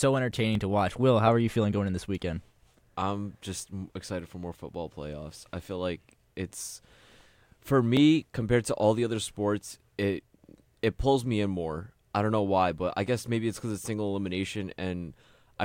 so entertaining to watch. Will, how are you feeling going in this weekend? I'm just excited for more football playoffs. I feel like it's for me compared to all the other sports, it it pulls me in more. I don't know why, but I guess maybe it's because it's single elimination, and I